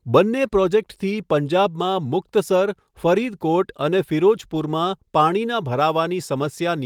બંને પ્રોજેક્ટથી પંજાબમાં મુક્તસર, ફરીદકોટ અને ફિરોજ઼પુરમાં પાણીના ભરાવાની સમસ્યા